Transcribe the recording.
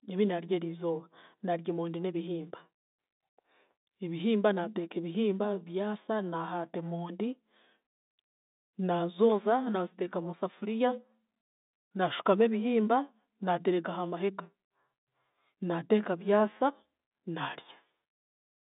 ebinaarya eriizooba, naarya emondi n'ebihimba. Ebihimba naateeka ebihimba byasa, naahaata emondi, naazooza naaziteeka mu safuriya, naashukamu ebihimba, naatereka aha mahega. Naateeka byasa naarya.